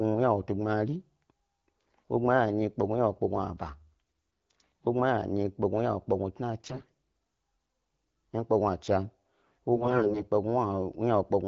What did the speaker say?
gnuynawo tu gbmari, wogbma gnunyi kpe gnuynawo kpe gnuba, wogbma gnunyi kpe gnuynawo kpe tnachna hmm kpe gnuchna, wogbma gnunyi kpe gnuynawo kpe